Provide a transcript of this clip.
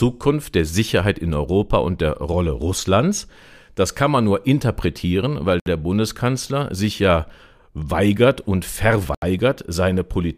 Zukunft der Sicherheit in Europa und der Rolle Russlands. Das kann man nur interpretieren, weil der Bundeskanzler sich ja weigert und verweigert, seine Politik